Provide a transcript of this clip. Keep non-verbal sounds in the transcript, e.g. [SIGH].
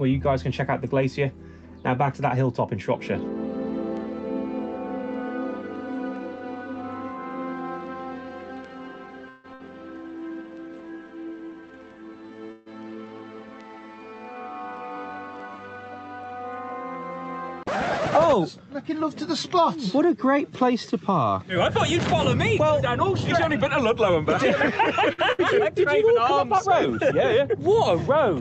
you guys can check out the glacier. Now back to that hilltop in Shropshire. Fucking love to the spot. What a great place to park. I thought you'd follow me. Well, down all He's only been to Ludlow and back. [LAUGHS] did you, did you walk up that road? Yeah, yeah. What a road, yeah. It's